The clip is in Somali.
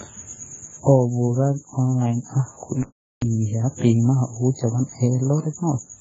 oo buugaag online ah ku iibiya qiimaha ugu jaban ee eldoret north